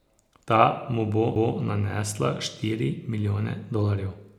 Ta mu bo nanesla štiri milijone dolarjev.